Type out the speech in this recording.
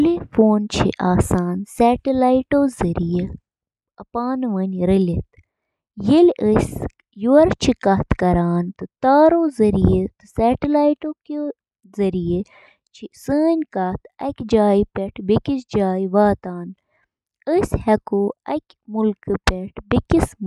Oven چھِ اکھ بند جاے یۄس گرم ماحولس سۭتۍ انٛدۍ پٔکۍ کھٮ۪ن رننہٕ خٲطرٕ گرمی ہُنٛد استعمال چھِ کران۔ اوون چُھ کھین پکنہٕ تہٕ نمی ہٹاونہٕ خٲطرٕ مُنٲسِب درجہ حرارت، نمی تہٕ گرمی ہُنٛد